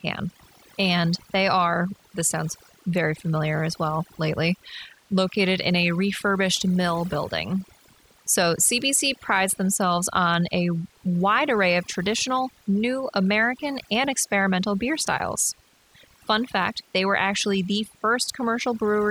can. And they are, this sounds very familiar as well lately, located in a refurbished mill building. So CBC prides themselves on a wide array of traditional, new American, and experimental beer styles. Fun fact they were actually the first commercial brewery